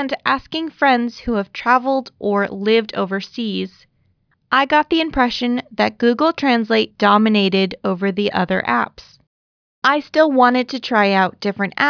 asking friends who have traveled or lived overseas, I got the impression that Google Translate dominated over the other apps. I still wanted to try out different